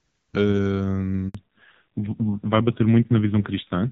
um, v- v- vai bater muito na visão cristã.